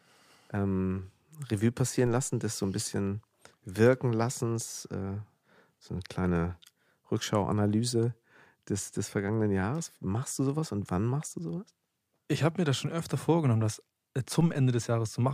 ähm, Revue passieren lassen, des so ein bisschen wirken lassens, äh, so eine kleine Rückschauanalyse des, des vergangenen Jahres. Machst du sowas und wann machst du sowas? Ich habe mir das schon öfter vorgenommen, das äh, zum Ende des Jahres zu machen,